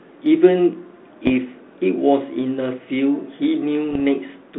even if it was in a field he knew next to